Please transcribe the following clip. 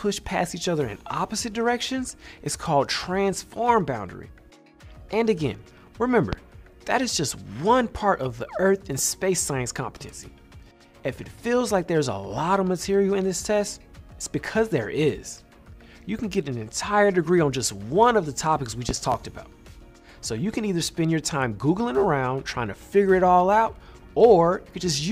push past each other in opposite directions, it's called transform boundary. And again, remember, that is just one part of the Earth and space science competency. If it feels like there's a lot of material in this test, it's because there is. You can get an entire degree on just one of the topics we just talked about. So you can either spend your time Googling around trying to figure it all out, or you could just